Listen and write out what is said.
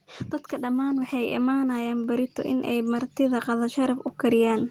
Dadka dhamaan waxay uu iimanayan berito inay martidha qada sharaf uukariyan.